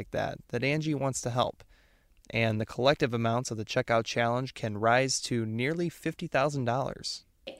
like that that Angie wants to help. And the collective amounts of the checkout challenge can rise to nearly $50,000.